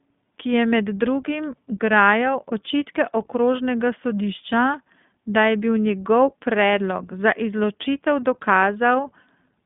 ki je med drugim grajal očitke okrožnega sodišča, da je bil njegov predlog za izločitev dokazov